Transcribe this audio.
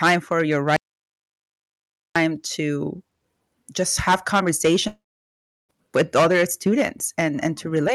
time for your writing, time to just have conversations with other students and and to relate